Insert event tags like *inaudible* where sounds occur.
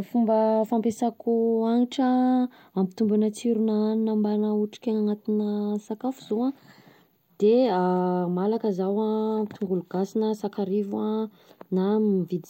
Fomba fampiasako hanitra hampitomboina tsirona hanina mbana otrikaina anatina sakafo zao an de *hesitation* malaka zaho an, tongolo gasy na sakarivo na mividy